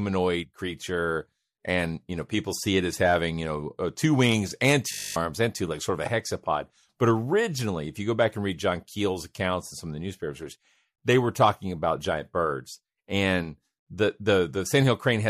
humanoid creature, and you know people see it as having you know uh, two wings and two arms and two legs, sort of a hexapod. But originally, if you go back and read John Keel's accounts and some of the newspapers, they were talking about giant birds and the the the sandhill crane